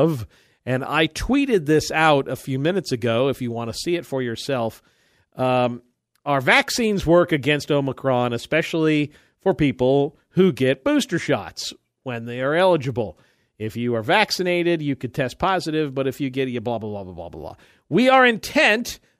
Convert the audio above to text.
and I tweeted this out a few minutes ago. If you want to see it for yourself. Um, our vaccines work against Omicron, especially for people who get booster shots when they are eligible. If you are vaccinated, you could test positive, but if you get you blah blah blah blah blah blah. We are intent